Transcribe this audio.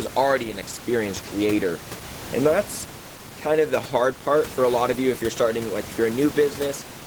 was already an experienced creator. And that's kind of the hard part for a lot of you if you're starting, like if you're a new business,